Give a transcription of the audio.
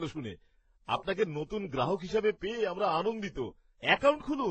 শুনে! আপনাকে নতুন গ্রাহক হিসেবে পেয়ে আমরা আনন্দিত। অ্যাকাউন্ট খুলুন